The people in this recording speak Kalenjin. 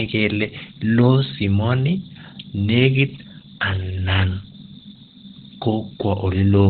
kele loo simoni, nekiit anan kokwa oleloo,